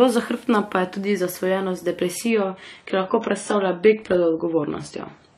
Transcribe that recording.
zahrbtna pa je tudi zasvojenost z depresijo, ki lahko predstavlja beg pred odgovornostjo.